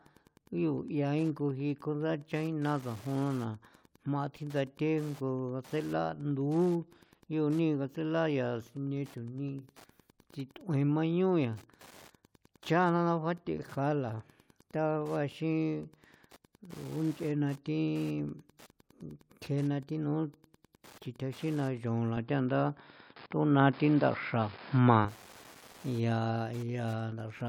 yu yain nkugi ko ba ichana sajun na jma dinthathengo tselandu yuu nii ngatselaa yaa sine chujni sith'uen mayun' yaa chaba na thejala tha baxin unch'ena thi thjeena thi noo tjithjaxin na nxoonla thean nda thonathin ndaxra jma yaa yaa ndaxra